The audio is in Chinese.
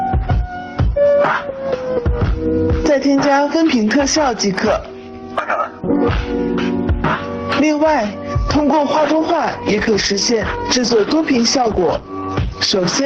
再添加分屏特效即可。另外，通过画中画也可实现制作多屏效果。首先，